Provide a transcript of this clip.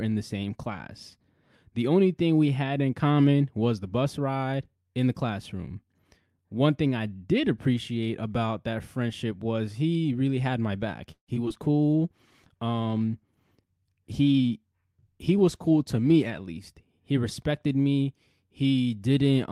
in the same class. The only thing we had in common was the bus ride in the classroom. One thing I did appreciate about that friendship was he really had my back. He was cool. Um, he he was cool to me at least. He respected me. He didn't